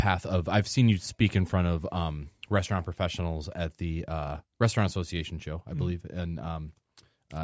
path of I've seen you speak in front of um restaurant professionals at the uh, restaurant association show, I mm-hmm. believe, mm-hmm. and um, uh,